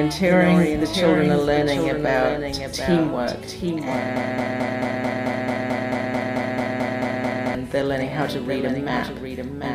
In orienteering, the children are learning about teamwork and and they're learning how to read a map and